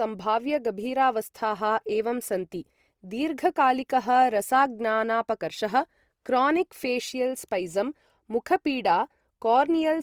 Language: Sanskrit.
सम्भाव्यगभीरावस्थाः एवं सन्ति दीर्घकालिकः रसाज्ञानापकर्षः, क्रोनिक् फेशियल् स्पैजम्, मुखपीडा, कोर्नियल्